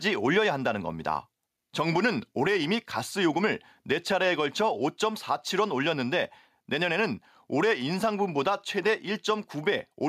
올려야 한다는 겁니다. 정부는 올해 이미 가스 요금을 4차례에 걸쳐 5.47원 올렸는데 내년에는 올해 인상분보다 최대 1.9배